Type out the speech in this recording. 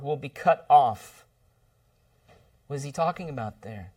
will be cut off. What is he talking about there?